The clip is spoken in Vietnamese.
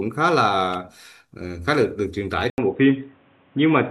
cũng khá là ờ, khá là được truyền tải trong bộ phim nhưng mà